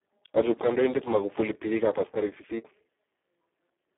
kachup kandoindet magufuli pariig ap asigarik 8